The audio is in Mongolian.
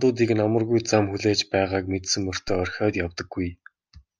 андуудыг нь амаргүй зам хүлээж байгааг мэдсэн мөртөө орхиод явдаггүй.